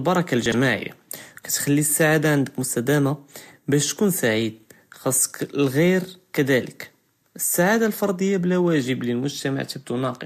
אלברכה אלג'מאעיה, קתחלי אססעאדה ענדכ מסתדאמה, באש تکון סעיד חאסכ אלגער כדה, אססעאדה אלפרדיה בלא ואג'ב למוג'תמע תבדו נאקסה.